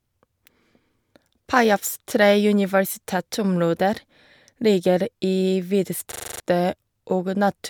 Payaps tre universitetsområder ligger i vidstrakte og